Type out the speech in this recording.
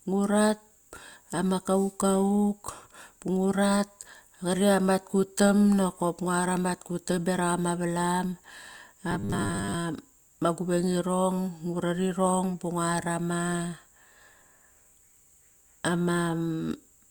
ngu rat ama kaukau, ngu rat, qari amat kutam nakop nguar ama kutam beraq ama valam. Ama guveng irong, ngu rar irong ba nguar ama, ama